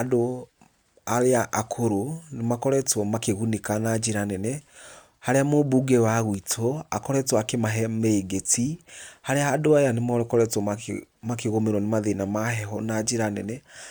andũ arĩa akũrũ, nĩ makoretwo makĩgunĩka na njĩra nene, harĩa mũbunge wa gwitũ akoretwo akĩmahe mĩrĩngĩti, harĩa andũ aya nĩmakoretwo makĩgũmĩrwo nĩ mathĩna ma heho na njĩra nene,